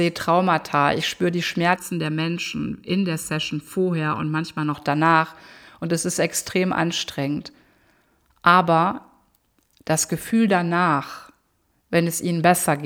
sehe Traumata. Ich spüre die Schmerzen der Menschen in der Session vorher und manchmal noch danach und es ist extrem anstrengend. Aber das Gefühl danach, wenn es ihnen besser